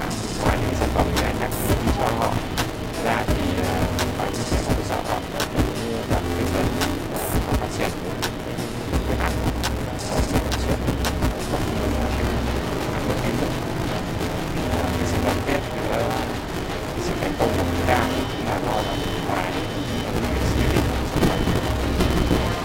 ngoài những cái sản phẩm anh đang cung ứng cho họ ra thì uh, anh sẽ hỗ trợ họ để cái vật tư vấn để họ phát triển cái cái, cái, cái cửa hàng của họ cộng với cái chuyện mình có cung ứng một cái hạn mức tín dụng là cái sự gắn kết giữa cái sự thành công của quốc gia thì cũng là do là mình ngoài mình cung ứng những cái, cái dịch vụ